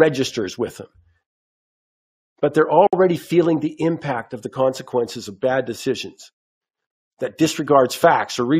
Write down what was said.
registers with them but they're already feeling the impact of the consequences of bad decisions that disregards facts or